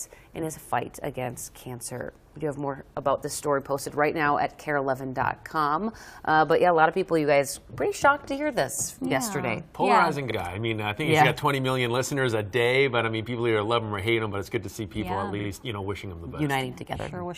in his fight against cancer. We do have more about this story posted right now at kare11.com. Uh, but yeah, a lot of people, you guys, pretty shocked to hear this yeah. yesterday. Polarizing yeah. guy. I mean, I think he's yeah. got 20 million listeners a day, but I mean, people either love him or hate him, but it's good to see people at least, you know, wishing him the best. Uniting together. Sure, wish